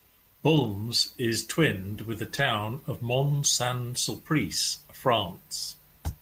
Baulmes is twinned with the town of Mont-Saint-Sulpice, France.